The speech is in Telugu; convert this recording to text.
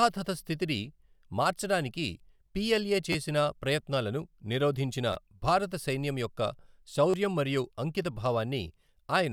యథాతథ స్థితిని మార్చడానికి పిఎల్ఏ చేసిన ప్రయత్నాలను నిరోధించిన భారత సైన్యం యొక్క శౌర్యం మరియు అంకితభావాన్ని ఆయన